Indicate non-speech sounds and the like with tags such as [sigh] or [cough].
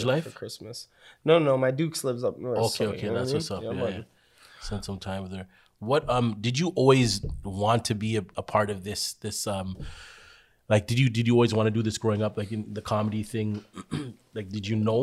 for, life for Christmas. No, no, my Dukes lives up north. Okay, so, okay, that's what's up. Yeah, yeah, yeah. Spend some time there. What um did you always want to be a, a part of this this um like did you did you always want to do this growing up like in the comedy thing [clears throat] like did you know